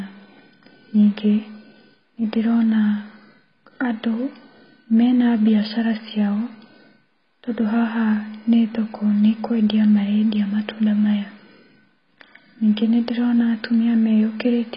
Ningĩ nĩndĩrona andũ mena biacara ciao tondũ haha nĩ thoko, nĩ kwendia marendia matunda maya. Ningĩ nĩndĩrona atumia meyũkĩrĩtie